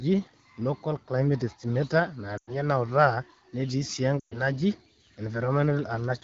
naji Local Climate Estimator naa ninye naautaa netii sii Enkae naji Environmental and